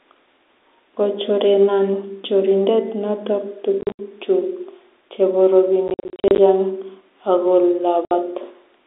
Kochorenan chorindet noto tuguk chuk chebo robinik chechang agolabat